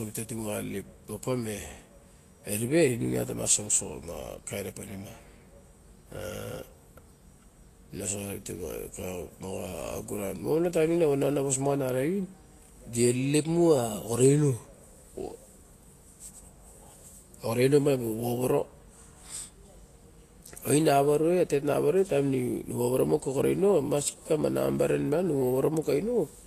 di moxa alelep. E ribe inung ta mas osoxo ba kain opa nima a- a moxa uguraran. Lion a taim nixin non awos ma nalaxin, di elelep mumu a xo ra ino. A xo ra ino miang na bu povora. Ain nawa rai, a tet nawa rai taim di vovoro mon ka xo ra ino, maski kawa ma namba ren miang nu vovoro men kaxo ra ino.